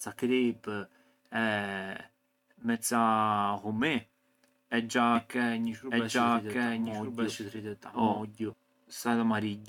ca kripë e me ca llumi e xha ke një shurbes çë thërritet ammogghiu o salamarigghiu